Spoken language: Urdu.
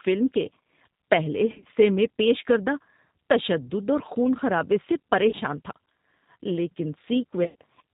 فلم کے پہلے حصے میں پیش کردہ تشدد اور خون خرابے سے پریشان تھا لیکن سیکوئل